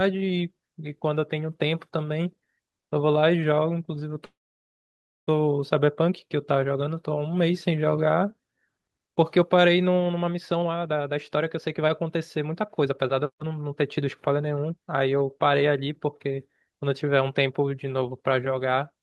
e, e quando eu tenho tempo também. Eu vou lá e jogo. Inclusive, eu tô o Cyberpunk que eu tava jogando, eu tô há um mês sem jogar. Porque eu parei num- numa missão lá da, da história que eu sei que vai acontecer muita coisa, apesar de eu não, não ter tido spoiler nenhum. Aí eu parei ali porque quando eu tiver um tempo de novo pra jogar,